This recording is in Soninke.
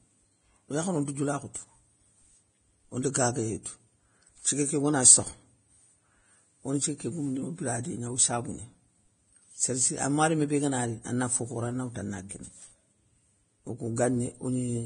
o yakharou nta djoulakhou tou, onta gaguéyé tou, tiga ké ogana sokho. one tiga ké gomoundino biradi gna ossabouné, sér siré an ma rémé bé gana ri ana fo khoro ana woutou ana kinéy, okou gani ogni